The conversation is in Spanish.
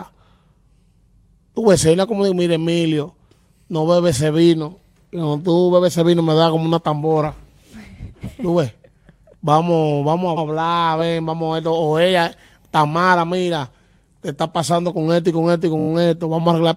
Tú ves, hay una comunicación, mire Emilio, no bebe ese vino. Cuando tú bebes ese vino me da como una tambora. Tú ves, vamos, vamos a hablar, ven, vamos a esto. O ella, Tamara, mira, te está pasando con esto y con esto y con esto. Vamos a arreglar